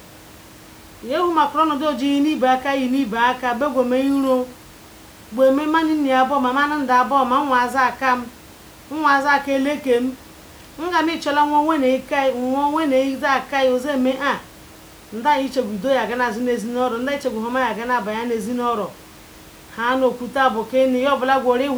ya humakaru oyin jin ishi iban aker bel gumen iron gumen nu nu nneya boma ma nu neka boma bel gumen nwou ngam echula nwon wene kene nda iche nu do ya zil nu oro nda iche nu huoma ya bayin oro hanno kwa yon